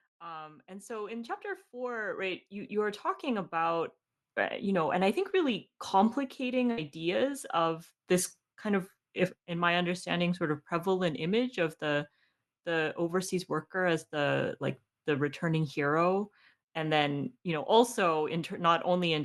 Um, and so in chapter four, right, you you are talking about you know, and I think really complicating ideas of this kind of, if in my understanding, sort of prevalent image of the the overseas worker as the like the returning hero, and then you know also in ter- not only in